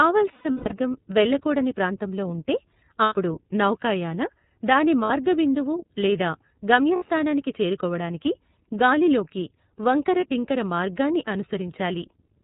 కావాల్సిన మార్గం వెళ్ళకూడని ప్రాంతంలో ఉంటే, అప్పుడు నౌకాయాన, దాని మార్గ బిందువు లేదా గమ్యస్థానానికి చేరుకోవడానికి గాలిలోకి వంకర టింకర మార్గాన్ని అనుసరించాలి.